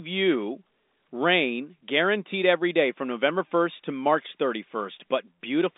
you rain guaranteed every day from november 1st to march 31st but beautiful